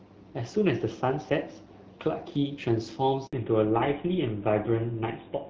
as soon as the sun sets Clarke Quay transforms into a lively and vibrant night spot